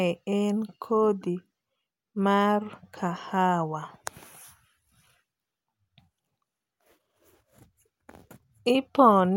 en kodhi mar kahawa. Ipone